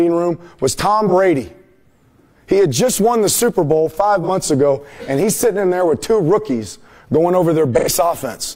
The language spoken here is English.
meeting room was Tom Brady. He had just won the Super Bowl five months ago, and he's sitting in there with two rookies going over their base offense,